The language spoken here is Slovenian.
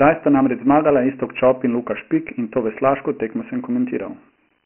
Tedaj sta namreč zmagala Iztok Čop in Luka Špik, in to veslaško tekmo sem komentiral.